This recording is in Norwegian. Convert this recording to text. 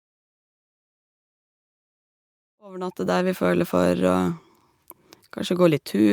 med telt og sovepose og overnatte der vi føler for og Kanskje gå litt tur